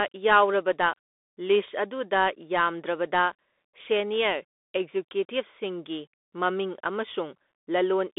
ꯌꯥꯎꯔꯕꯗ, list ꯑꯗꯨꯗ ꯌꯥꯝꯗ꯭ꯔꯕꯗ senior ꯑꯦꯒꯖꯤꯀ꯭ꯌꯨꯇꯤꯚꯁꯤꯡꯒꯤ ꯃꯃꯤꯡ ꯑꯃꯁꯨꯡ ꯂꯂꯣꯟ